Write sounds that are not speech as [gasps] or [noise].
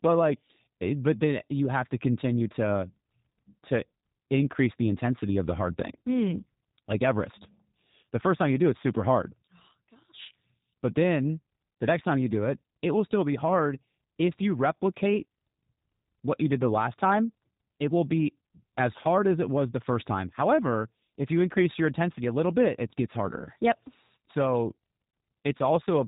but like, but then you have to continue to to increase the intensity of the hard thing, mm. like Everest. The first time you do it, it's super hard. Oh [gasps] gosh! But then the next time you do it, it will still be hard. If you replicate what you did the last time, it will be as hard as it was the first time. However, if you increase your intensity a little bit, it gets harder. Yep. So it's also